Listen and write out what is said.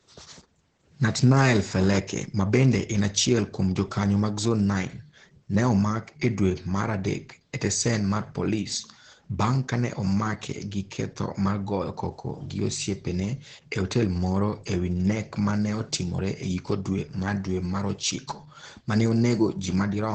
Natnael Feleke, mabende en achiel kuom jokanyo mag Zone9, ne omak e dwe mar adek e tesend mar polis bang' ka ne omake gi ketho mar goyo koko gi osiepene e otel moro e wi nek ma ne otimore e giko dwe mar dwe mar ochiko ma ne onego ji madirom